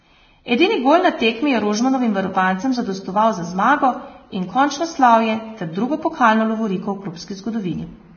Edini gol na tekmi je Rožmanovim varovancem zadostoval za zmago in končno slavje, ter drugo pokalno lovoriko v klubski zgodovini.